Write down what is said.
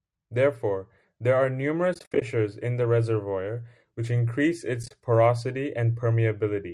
Therefore, there are numerous fissures in the reservoir which increase its porosity and permeability.